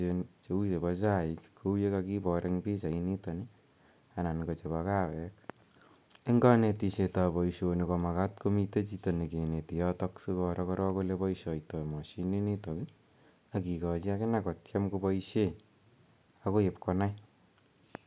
echen kou chepa chaiik kou ye kakipar eng' pichainitani anan ko chepa kawek. Eng' kanetishetap poishoni ko mskat komitei yotok chito ne kineti asi koro koro ole paishaitai mashininitok ak kikachi akine ko tiem kopaishe akoi ip konai.